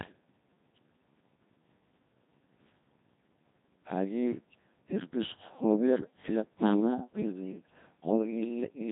A ye ngir kpis khover he knganga keivie ko